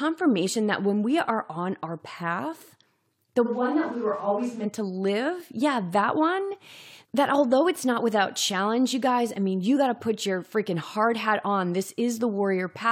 confirmation that when we are on our path, the one that we were always meant to live, yeah, that one that although it's not without challenge, you guys, I mean, you got to put your freaking hard hat on. This is the warrior path.